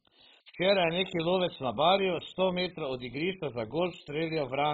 Včeraj je neki lovec na Barju sto metrov od igrišča za golf streljal